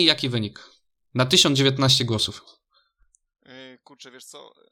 jaki wynik. Na 1019 głosów. Kurcze, yy, kurczę, wiesz co?